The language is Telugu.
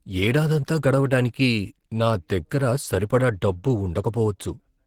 ఏడాదంతా గడవడానికి నా దగ్గర సరిపడా డబ్బు ఉండకపోవచ్చు.